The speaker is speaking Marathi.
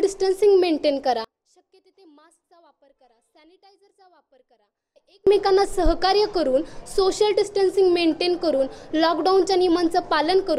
डिस्टन्सिंग मेंटेन करा शक्य तेथे मास्कचा वापर करा सॅनिटायझरचा वापर करा एकमेकांना सहकार्य करून सोशल डिस्टन्सिंग मेंटेन करून लॉकडाऊनच्या नियमांचं पालन करून